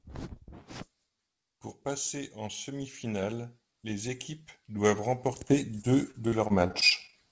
Pour passer en semi-finale, les équipes doivent remporter deux de leurs matches.